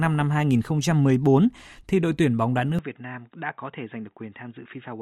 5 năm 2014 thì đội tuyển bóng đá nữ Việt Nam đã có thể giành được quyền tham dự FIFA